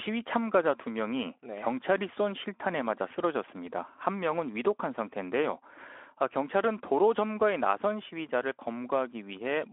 시위 참가자 두 명이 네. 경찰이 쏜 실탄에 맞아 쓰러졌습니다. 한 명은 위독한 상태인데요. 아, 경찰은 도로 점거에 나선 시위자를 검거하기 위해